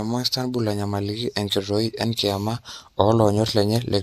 Istanbul anyamaliki enkotoi enkiyiama olonyorr lenye le